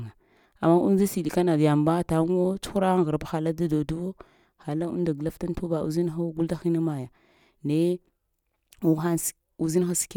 amma unnda siɗ kana yaŋb mataŋwo, tsuhura aŋghrap hala dodwo hala unnda gəlafta aŋ toba uzinhawo gul da hin aŋ maya, naye ɗow həŋ uzinha